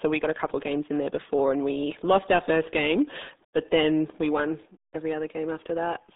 so we got a couple of games in there before, and we lost our first game, but then we won every other game after that.